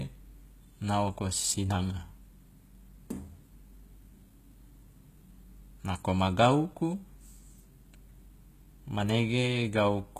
naoko sisinanga nako ma gauku manege gauku